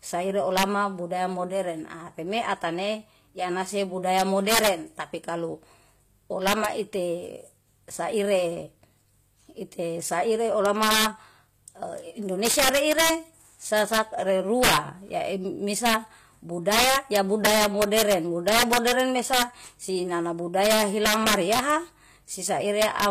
saire olama budaya moderen peme atane yanase budaya moderen tapi kalu oalam ite saire, ite saire olama e indonesia reire sasak reua ya ebumesa budaya ya budaya moderen. Budaya moderen mesa si nana budaya hilama riyaha si saire